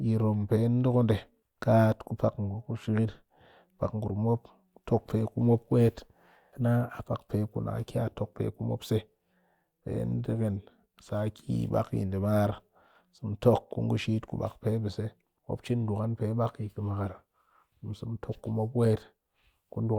yi rom pee nidoko nde kat pak ngurum ku shikir mop pak ngurum mop mu tok pee ku mop weet kɨ naa a pak pee ku naa tok pee ku mop se ɗee nidegen sa a kɨ bak ndimar mu tok ku ngu shit bak pee bise mop cin du'kan pee yi khamakar mu sa mu tok mop weet ku